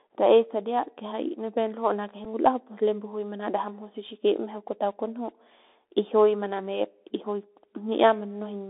Rae saria que jay nin luju nakeje ngulajau pus lem juy manarajam juy se xiki mejeu kutau kunju y juy manamep y juy mi'ia manuejeiñ